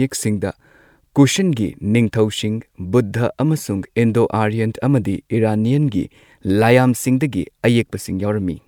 ꯁꯦꯟꯌꯦꯛꯁꯤꯡꯗ ꯀꯨꯁꯥꯟꯒꯤ ꯅꯤꯡꯊꯧꯁꯤꯡ, ꯕꯨꯗꯙ, ꯑꯃꯁꯨꯡ ꯏꯟꯗꯣ ꯑꯥꯔꯌꯟ ꯑꯃꯗꯤ ꯏꯔꯥꯅꯤꯌꯟꯒꯤ ꯂꯥꯏꯌꯥꯝꯁꯤꯡꯗꯒꯤ ꯑꯌꯦꯛꯄꯁꯤꯡ ꯌꯥꯎꯔꯝꯃꯤ꯫